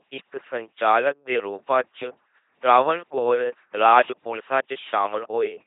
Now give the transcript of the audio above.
इक संचालक दे रूपा च त्रावणकोर राज पुलसा च शामल होए।